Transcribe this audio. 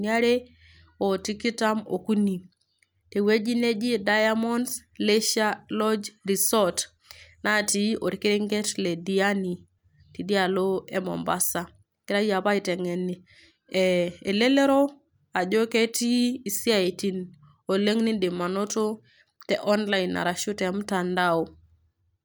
are o tikitam okuni te wueji neji Diamond Leisure Lodge Resort natii orkerenket le Diani tidia alo e Mombasa. Egirai apa aiteng'en ee elelero ajo ketii isiaitin oleng' niindim anoto te online arashu te mtandao.